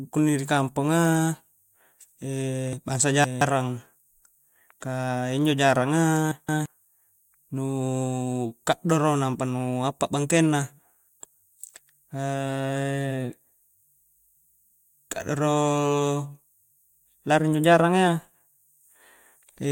kunni ri kampongaaa bangsa jarang, ka injo jarangaaa nuuu kaddoro nampa nu appa bangkeng na kaddoro lari injo jaranga iya,